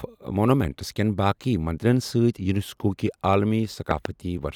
monuments کٮ۪ن باقٕین مندرن سۭتۍ یونیسکو کہِ عالمی ثقافتی